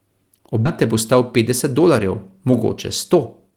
Obisk te bo stal petdeset dolarjev, mogoče sto.